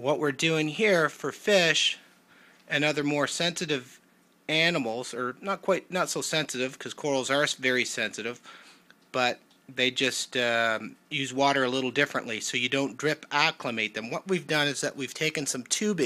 What we're doing here for fish and other more sensitive animals, or not quite, not so sensitive, because corals are very sensitive, but they just um, use water a little differently so you don't drip acclimate them. What we've done is that we've taken some tubing